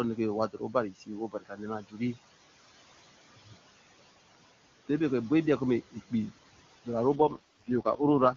nne re dor rubari sūe, wen obari ka n̄ne ajure, buti ē bo ēbei kōo mēe epeii dora ru bor npio ka oro ra,